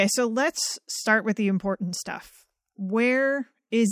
so let's start with the important stuff. Where is